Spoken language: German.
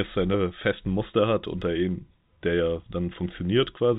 seine festen Muster hat und er ihn, der ja dann funktioniert quasi,